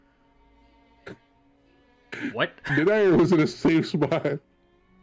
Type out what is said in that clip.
What? Did I or was it a safe spot?